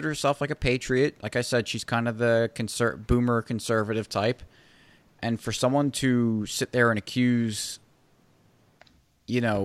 herself like a patriot. Like I said, she's kind of the conser- boomer conservative type. And for someone to sit there and accuse you know,